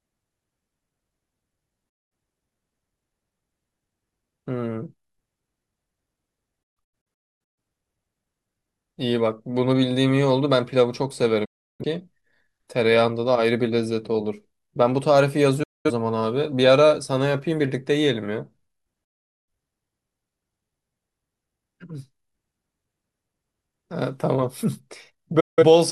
Hmm. İyi bak bunu bildiğim iyi oldu. Ben pilavı çok severim çünkü. Tereyağında da ayrı bir lezzeti olur. Ben bu tarifi yazıyorum zaman abi. Bir ara sana yapayım birlikte yiyelim ya. Ha, tamam. Böyle bol